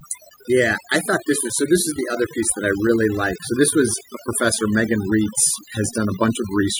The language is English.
Yeah, I thought this was so. This is the other piece that I really like. So, this was a professor, Megan Reitz, has done a bunch of research